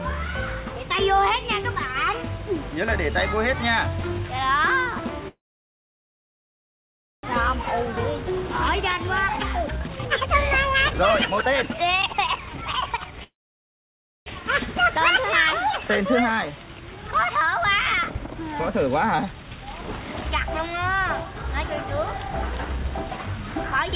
để tay vô hết nha các bạn nhớ là để tay vô hết nha đó Đom u ừ, đi Hỏi danh quá Rồi một tên Tên thứ hai Tên thứ hai Khó thở quá à. Khó thở quá hả à? chặt luôn á Nói cho trước Khỏi